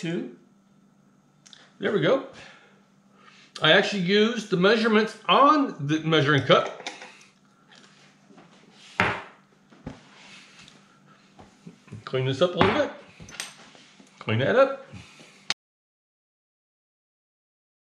to, there we go. I actually used the measurements on the measuring cup. clean this up a little bit. Clean that up.